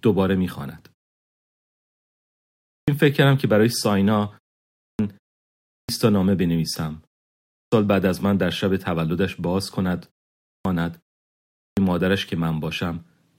دوباره می خاند. این فکر کردم که برای ساینا بیست تا نامه بنویسم سال بعد از من در شب تولدش باز کند بخواند مادرش که من باشم